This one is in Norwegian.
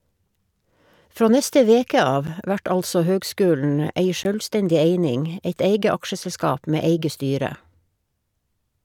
Frå neste veke av vert altså høgskulen ei sjølvstendig eining , eit eige aksjeselskap med eige styre.